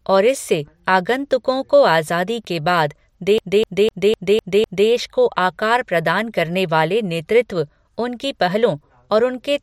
और इससे आगुन्तकों को आजादी के बाद देश को आकार प्रदान करने वाले नेतृत्व, उनकी पहलों और उनके